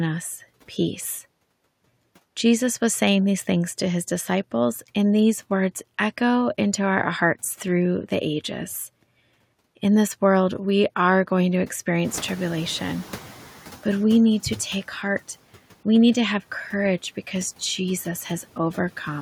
us peace. Jesus was saying these things to his disciples, and these words echo into our hearts through the ages. In this world, we are going to experience tribulation. But we need to take heart. We need to have courage because Jesus has overcome